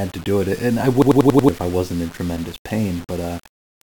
had to do it, and I wouldn't if I wasn't in tremendous pain. But uh,